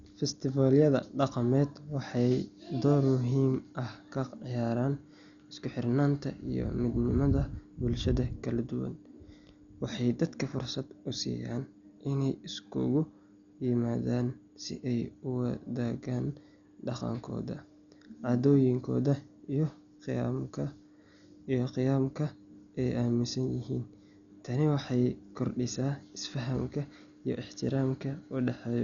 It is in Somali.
Festival-yada dhaqameed waxay door muhiim ah ka ciyaaraan isku xirnaanta iyo midnimada bulshada kala duwan. Waxay dadka fursad u siiyaan inay isugu yimaadaan si ay u wadaagaan dhaqankooda, caadooyinkooda iyo qiyamka ay aaminsan yihiin. Tani waxay kordhisaa isfahamka iyo ixtiraamka u dhexeeya